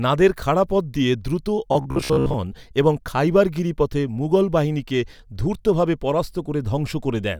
নাদের খাড়া পথ দিয়ে দ্রুত অগ্রসর হন এবং খাইবার গিরিপথে মুঘল বাহিনীকে ধূর্তভাবে পরাস্ত করে ধ্বংস করে দেন।